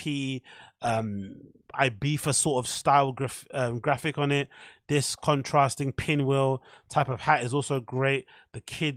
hippie um, Ibiza sort of style graf um, graphic on it. This contrasting pinwheel type of hat is also great. The kid